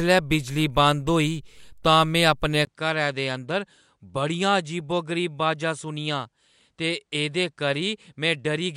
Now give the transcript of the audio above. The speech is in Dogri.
बिजली बंद होई तां मैं अपने घरै अंदर बड़ियां अजीबो-गरीब अवाजां सुनियां ते एह्दे करी मैं डरी